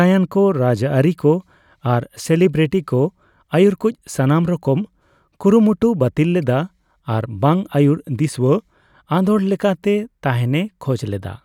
ᱨᱟᱝᱜᱟᱭᱟᱱ ᱠᱚ ᱨᱟᱡᱽᱟᱹᱨᱤ ᱠᱚ ᱟᱨ ᱥᱮᱞᱤᱵᱨᱤᱴᱤᱠᱚ ᱟᱹᱭᱩᱨ ᱠᱩᱪ ᱥᱟᱱᱟᱢ ᱨᱚᱠᱚᱢ ᱠᱩᱨᱩᱢᱩᱴᱩ ᱵᱟᱹᱛᱤᱞ ᱞᱮᱫᱟ ᱟᱨᱵᱟᱝ ᱟᱹᱭᱩᱨ ᱫᱤᱥᱣᱟᱹ ᱟᱸᱫᱳᱲ ᱞᱮᱠᱟᱛᱮ ᱛᱟᱦᱮᱱᱮ ᱠᱷᱚᱡ ᱞᱮᱫᱟ ᱾